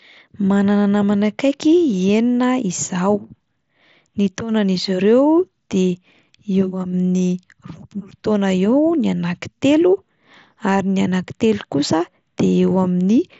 Manana namana akaiky enina izaho, ny taonan'izy ireo de eo amin'ny roapolo taona eo ny anankitelo, ary ny anankitelo kosa de eo amin'ny